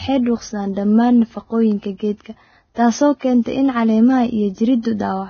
waxey duqsadhan damaan nafaqooyinka geedka taas oo kenta in caleemaha iyo jiridu dawacmaan